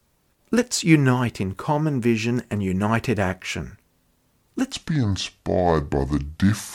Let's unite in common vision and united action. Let's be inspired by the different